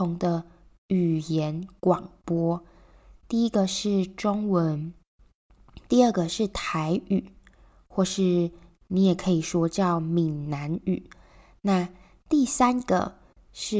同的语言广播。第一个是中文，第二个是台语，或是你也可以说叫闽南语。那第三个